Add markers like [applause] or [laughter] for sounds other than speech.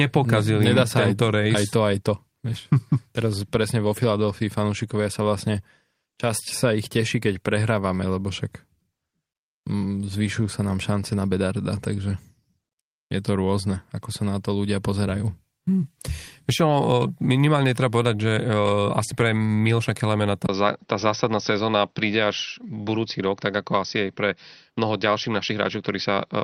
nepokazili ne, nedá sa tento aj, race. aj to, aj to. Vieš. [laughs] Teraz presne vo Filadelfii fanúšikovia sa vlastne, časť sa ich teší, keď prehrávame, lebo však Mm, zvyšujú sa nám šance na Bedarda, takže je to rôzne, ako sa na to ľudia pozerajú. Hm. Ešte no, minimálne treba povedať, že uh, asi pre Milša Kelemena tá, za, tá zásadná sezóna príde až budúci rok, tak ako asi aj pre mnoho ďalších našich hráčov, ktorí sa uh, v